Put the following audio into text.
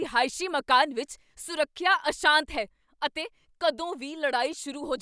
ਰਿਹਾਇਸ਼ੀ ਮਕਾਨ ਵਿੱਚ ਸੁਰੱਖਿਆ ਅਸ਼ਾਂਤ ਹੈ ਅਤੇ ਕਦੋਂ ਵੀ ਲੜਾਈ ਸ਼ੁਰੂ ਹੋ